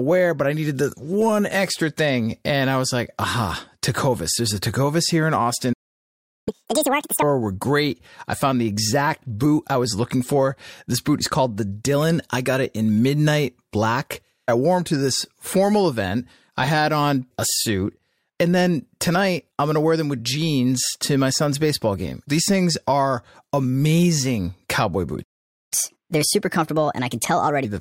wear, but I needed the one extra thing. And I was like, aha, Tecovas. There's a Tecovas here in Austin the dudes who worked at the store were great. I found the exact boot I was looking for. This boot is called the Dylan. I got it in midnight black. I wore them to this formal event. I had on a suit. And then tonight, I'm going to wear them with jeans to my son's baseball game. These things are amazing cowboy boots. They're super comfortable, and I can tell already that